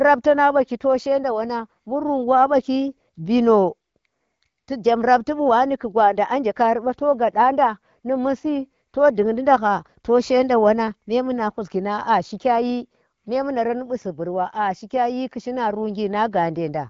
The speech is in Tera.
raptina ɓa ki to shenda wanang, bu rungu aɓaki bino ti zham rapti ɓu wane to gwanda to shenda wanan memuna huskinan a shikya yi memunaran ɓu suburɓa a shikya yi ku shina rungi nang ganje nda